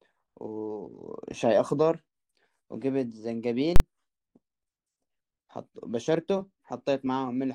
وشاي أخضر وجبت زنجبيل حط بشرته حطيت معاهم ملح